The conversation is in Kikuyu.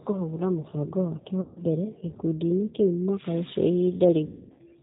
kũhũũra mũbango wake mbere gĩkundi-inĩ kĩu mwaka ũcio ihinda rĩu.